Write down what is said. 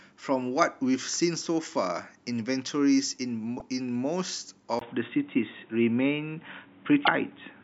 from what we've seen so far inventories in in most of the cities remain pretty tight